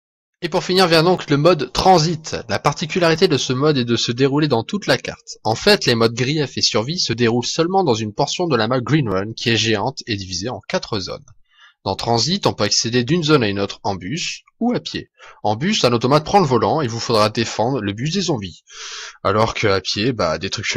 Et pour finir vient donc le mode transit. La particularité de ce mode est de se dérouler dans toute la carte. En fait, les modes grief et survie se déroulent seulement dans une portion de la map Green Run qui est géante et divisée en quatre zones. Dans transit, on peut accéder d'une zone à une autre en bus ou à pied. En bus, un automate prend le volant et vous faudra défendre le bus des zombies. Alors que à pied, bah, des trucs